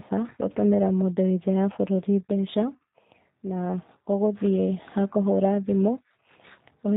gũtũmĩra mũndũ wĩ nja ya bũrũri mbeca, na ũgũthiĩ ha kũhũra thimũ,